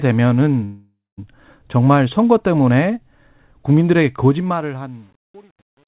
되면은 정말 선거 때문에 국민들에게 거짓말을 한 꼴이 돼버리는 거예요. 그